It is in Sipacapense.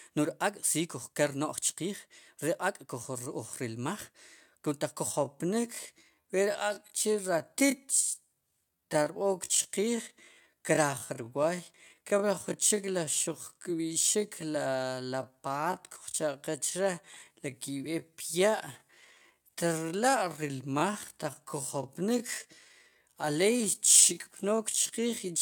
no'j ri ak'si kel rno'j chqiij ri ak'kuj rilmaj kum taq kujopnik ver ri ak' chi'ratit xtaqb'ook chqiij kraaj rwoy kepli jun chik ri kb'ixik la paat kuj cha'qe chre'ri ki' b'eek pya' kerla' rilmaj ataq kujopnik aley txik'pnook chqiij